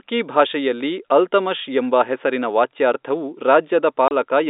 ತುರ್ಕಿ ಭಾಷೆಯಲ್ಲಿ ಅಲ್ತಮಷ್ ಎಂಬ ಹೆಸರಿನ ವಾಚ್ಯಾರ್ಥವು ರಾಜ್ಯದ ಪಾಲಕ